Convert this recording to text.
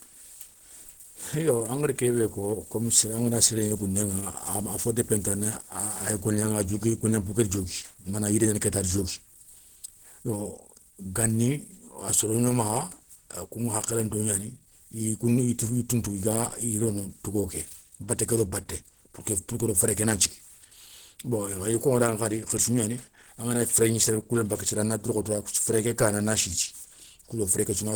Yo angada ké bé ko komi séré angana séré gni gouné ŋa a fo dépé ntani aya golgnaŋa golgna fo kéda diogui, mana yidé gnani kéta a da diogui, gani a soro gno makha kou ŋa hakhilanto gnani kouŋa yitou ntou i ga i rono tougo ké baté kédo baté, pour kédo féré kénan thigui, bon i ya koŋo daŋa khadi khirsou gnani, anganagni féré couléne baka séré a na dourkhoto féré ké kané a na sitti, koudo féré ké sou na